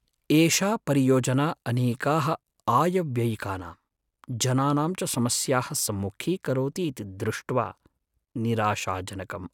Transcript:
एषा परियोजना अनेकाः आयव्ययिकानां, जनानां च समस्याः सम्मुखीकरोति इति द्रुष्ट्वा निराशाजनकम्